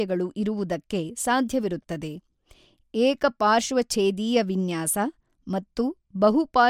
ಇರುವುದಕ್ಕೆ ಸಾಧ್ಯವಿರುತ್ತದೆ ಏಕ ಪಾರ್ಶ್ವಛೇದೀಯ ವಿನ್ಯಾಸ ಮತ್ತು ಬಹು